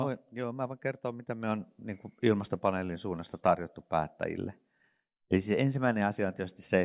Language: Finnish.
voin, joo, mä voin kertoa, mitä me on niin kuin ilmastopaneelin suunnasta tarjottu päättäjille. Eli siis ensimmäinen asia on tietysti se,